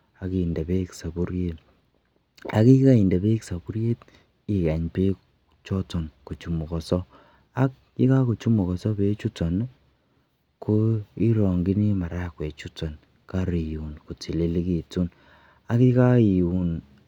ak indee beek saburyeet ak yegoindee beek saburyeet iih igany beek choton kochumugoso ak yegoguchumugoso beek chuton iih, iironkyinii marakweek chuton kariuun kotilegituun ak yegoiuun